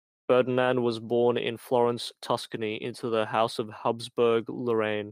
Ferdinand was born in Florence, Tuscany, into the House of Habsburg-Lorraine.